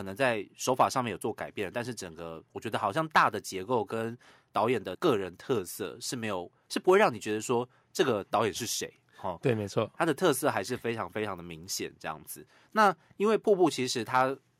能在手法上面有做改变，但是整个我觉得好像大的结构跟。导演的个人特色是没有，是不会让你觉得说这个导演是谁，哦，对，没错，他的特色还是非常非常的明显，这样子。那因为《瀑布》其实他